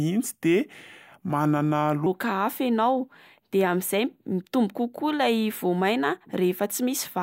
mihitsy de manana laoka hafa enao de amin'izay mitombo kokoa ilay voamaina rehefa tsy misy